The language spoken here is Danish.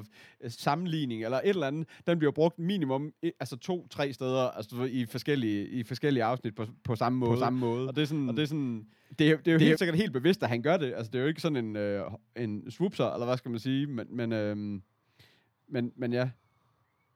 øh, sammenligning eller et eller andet, den bliver brugt minimum et, altså to-tre steder altså i, forskellige, i forskellige afsnit på, på samme måde. Og det er sådan det er, det er jo helt sikkert helt bevidst, at han gør det. Altså, det er jo ikke sådan en, øh, en swoopser, eller hvad skal man sige, men, men, øh, men, men ja.